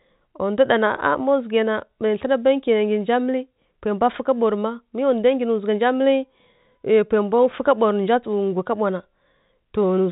A ndu ɗana a má zughǝ ya na, mǝ thlǝna bankyi na nggyi ya nǝ nja mǝlǝ, pwai mbwa fǝ kaɓo rǝ má, mi wa ndwa nggyi nǝ zugha nja mǝlǝ pwai mbwa fǝ kaɓo rǝ nǝ nja tsǝw nggu kaɓo na, to nǝ